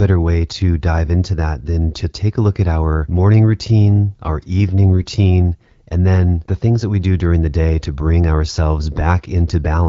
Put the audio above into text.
better way to dive into that than to take a look at our morning routine, our evening routine, and then the things that we do during the day to bring ourselves back into balance